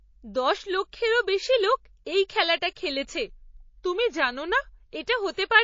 দশ লক্ষেরও বেশি লোক এই খেলাটা খেলেছে। তুমি জানো না এটা হতে পারে?